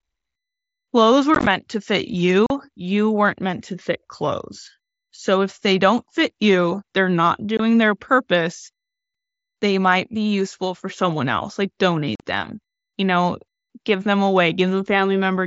clothes were meant to fit you. You weren't meant to fit clothes. So if they don't fit you, they're not doing their purpose. They might be useful for someone else. Like, donate them, you know, give them away, give them a family member,